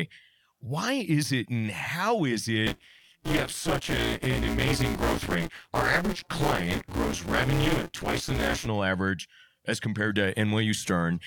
"Why is it and how is it?" You have such a, an amazing growth rate. Our average client grows revenue at twice the national average as compared to NYU Stern